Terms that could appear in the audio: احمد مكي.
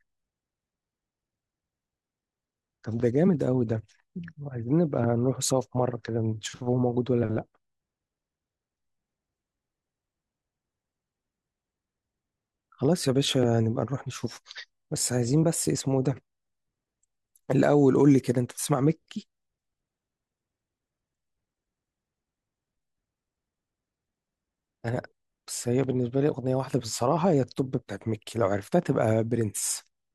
طب ده جامد قوي ده عايزين نبقى نروح سوا في مرة كده نشوف هو موجود ولا لأ خلاص يا باشا نبقى نروح نشوفه بس عايزين بس اسمه ده الأول قول لي كده أنت بتسمع مكي أنا بس هي بالنسبة لي أغنية واحدة بصراحة هي التوب بتاعت مكي لو عرفتها تبقى برنس